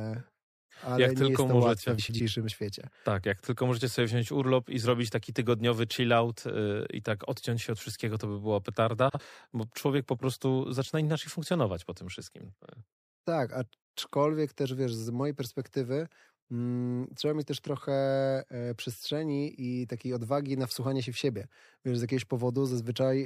E, ale jak nie tylko jest to możecie. w dzisiejszym świecie. Tak, jak tylko możecie sobie wziąć urlop i zrobić taki tygodniowy chill out yy, i tak odciąć się od wszystkiego, to by była petarda, bo człowiek po prostu zaczyna inaczej funkcjonować po tym wszystkim. Tak, aczkolwiek też wiesz, z mojej perspektywy mm, trzeba mieć też trochę e, przestrzeni i takiej odwagi na wsłuchanie się w siebie. Wiesz, z jakiegoś powodu zazwyczaj